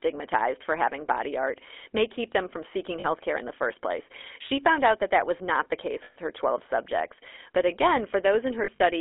stigmatized for having body art may keep them from seeking health care in the first place. She found out that that was not the case her 12 subjects. But again, for those in her study